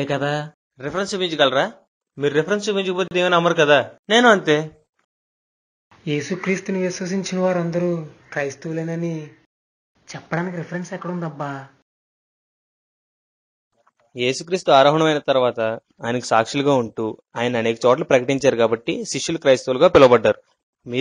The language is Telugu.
కదా రిఫరెన్స్ చూపించగలరా మీరు రిఫరెన్స్ చూపించకపోతే ఏమైనా అమ్మరు కదా నేను అంతే యేసుక్రీస్తుని విశ్వసించిన వారందరూ క్రైస్తవులేనని చెప్పడానికి రిఫరెన్స్ ఎక్కడుందబ్బా యేసుక్రీస్తు ఆరోహణమైన తర్వాత ఆయనకు సాక్షులుగా ఉంటూ ఆయన అనేక చోట్ల ప్రకటించారు కాబట్టి శిష్యులు క్రైస్తవులుగా పిలువబడ్డారు